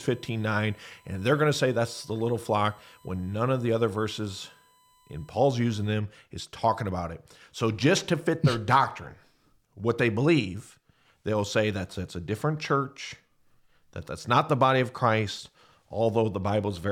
15.9, and they're going to say that's the little flock when none of the other verses in Paul's using them is talking about it. So just to fit their doctrine, what they believe, they'll say that's, that's a different church, that that's not the body of Christ, although the Bible's very